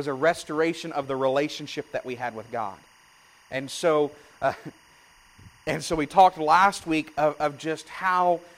a restoration of the relationship that we had with God. And so, uh, and so we talked last week of, of just how,